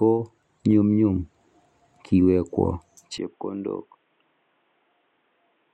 ko nyumnyum iwekwoon chepkondook,